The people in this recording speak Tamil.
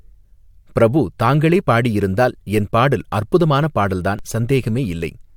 பிரபு தாங்களே பாடியிருந்தால் என் பாடல் அற்புதமான பாடல்தான் சந்தேகமே இல்லை.